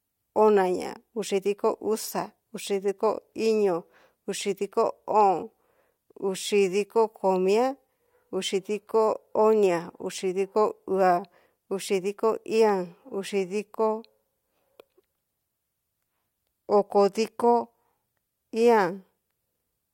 onaña, uxidiko, uxa, uxidiko iño, uxidiko o'on, uxidiko komia, uxidiko onia, uxidiko uuá, uxidikó iin'an, uxidiko, okodiko íín'an